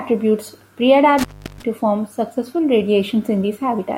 attributes preadapt to form successful radiations in these habitats.